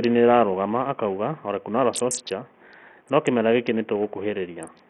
nĩĩrarũgama akauga Ole Kunnar Solskjaer ‘’no kĩmera gĩkĩ ngũĩciria nĩtũgũkuhĩrĩria’’